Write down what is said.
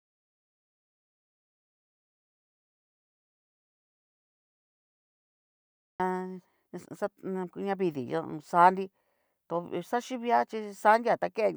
uhu xa navidiyó xanri, to xaxhí via xhí sanria ta kenria